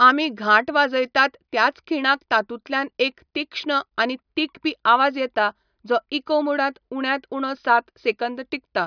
आमी घांट वाजयतात त्याच खिणाक तातूंतल्यान एक तीक्ष्ण आनी तिखपी आवाज येता जो इको मोडांत उण्यांत उणो सात सेकंद टिकता.